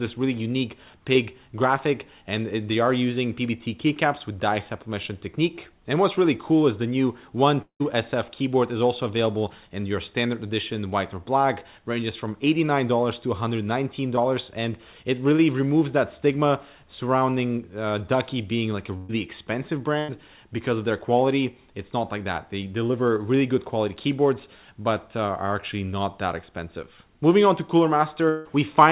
this really unique pig graphic and they are using PBT keycaps with die sublimation technique, and what's really cool is the new One 2 SF keyboard is also available in your standard edition white or black, ranges from $89 to $119, and it really removes that stigma surrounding uh, Ducky being like a really expensive brand because of their quality. It's not like that. They deliver really good quality keyboards, but uh, are actually not that expensive. Moving on to Cooler Master, we finally